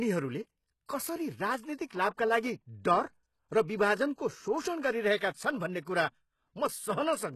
उनीहरूले कसरी राजनीतिक लाभका लागि डर र विभाजनको शोषण गरिरहेका छन् भन्ने कुरा म सहन